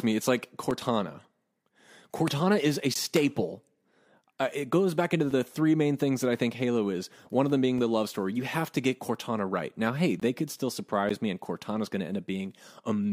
me. It's like Cortana. Cortana is a staple. Uh, it goes back into the three main things that I think Halo is. One of them being the love story. You have to get Cortana right. Now, hey, they could still surprise me, and Cortana's going to end up being